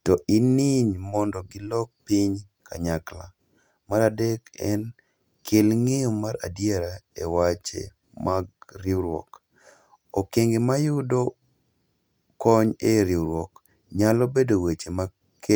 To in niiny mondo gilok piny kanyakla. Maradek en kel ng'eyo mar adiera e wache mag riwruok, okege mayudo kony e riwruok nyalo bedo weche ma